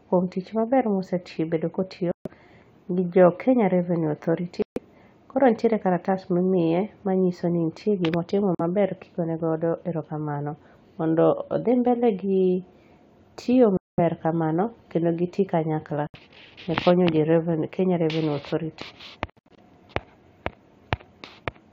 kuom tich maber mosebedo kotiyo gi jo kenya revenue authority, koro nitie kalatas mimiye manyiso ni nitie gimo tio maber kogone godo ero kamano mondo odhi mbele gi tiyo maber kamano kendo gi ti kanyakla e konyo ji e kenya revenue authority